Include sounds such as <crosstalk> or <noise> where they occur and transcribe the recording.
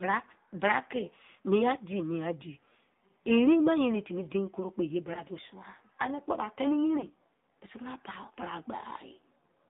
<unintelligible> mian di mian di. Erin mi yerin timi dein koro kpo iye bra ma fa anẹ kpo kinẹ yerin?,